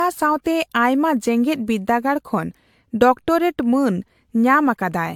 ᱥᱟᱣᱛᱮ ᱟᱭᱢᱟ ᱡᱮᱜᱮᱛ ᱵᱤᱨᱫᱟᱹᱜᱟᱲ ᱠᱷᱚᱱ ᱰᱤᱠᱴᱚᱨᱮᱴ ᱢᱟᱺᱱ ᱧᱟᱢ ᱟᱠᱟᱫᱟᱭ᱾